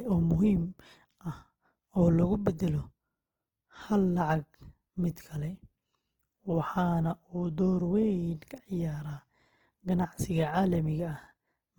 oo muhiim ah oo lagu beddelo hal lacag mid kale, waxaana uu door weyn ka ciyaaraa ganacsiga caalamiga ah,